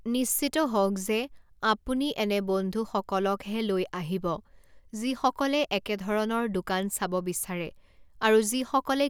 নিশ্চিত হওক যে আপুনি এনে বন্ধুসকলকহে লৈ আহিব যিসকলে একে ধৰণৰ দোকান চাব বিচাৰে আৰু যিসকলে